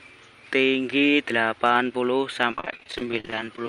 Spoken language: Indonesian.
tinggi 80 sampai 90